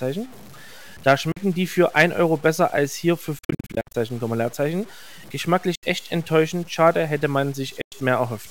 Leerzeichen. Da schmecken die für 1 Euro besser als hier für 5, Leerzeichen, Komma, Leerzeichen. Geschmacklich echt enttäuschend. Schade, hätte man sich echt mehr erhofft.